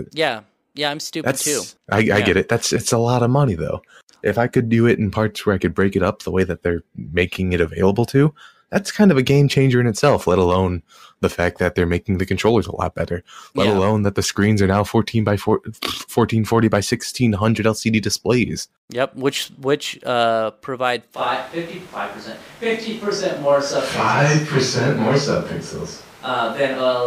yeah, yeah, I'm stupid too. I, yeah. I get it. That's it's a lot of money though. If I could do it in parts where I could break it up the way that they're making it available to, that's kind of a game changer in itself. Let alone the fact that they're making the controllers a lot better, let yeah. alone that the screens are now 14 by 4, 1440 by 1600 LCD displays. Yep, which which uh, provide 55%, 50% more subpixels. 5% more subpixels. Uh, than OLED